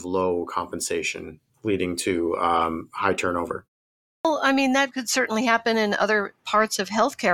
low compensation leading to um, high turnover. Well, I mean, that could certainly happen in other parts of healthcare,